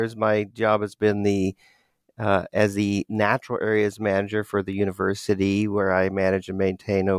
years, my job has been the uh, as the natural areas manager for the university, where I manage and maintain